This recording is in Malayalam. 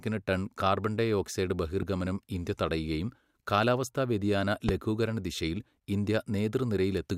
ടൺ കാർബൺഡയോക്സൈഡ് ബഹിർഗമനം ഇന്ത്യ തടയുകയും കാലാവസ്ഥ വ്യതിയാന ലഘൂകരണ ദിശയിൽ ഇന്ത്യ നേതൃനിരയിലെത്തുകയും